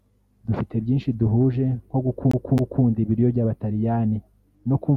Dufite byinshi duhuje nko gukunda ibiryo by’Abataliyani no kumva